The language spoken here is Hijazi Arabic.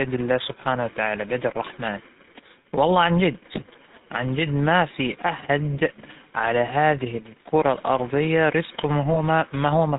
قد كذا، لما هو ليش تبى توفرالمصاري هذى، بدى أوفرهم منشان اشترى